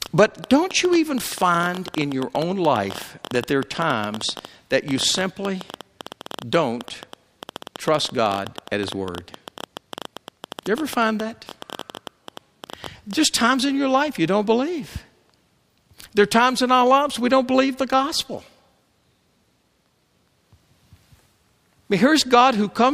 But don't you even find in your own life that there are times that you simply don't trust God at His Word? You ever find that? Just times in your life you don't believe. There are times in our lives we don't believe the gospel. here's God who comes